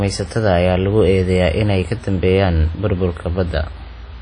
kalluumaysatada ayaa lagu eedeeyaa inay ka dambeeyaan burburka badda.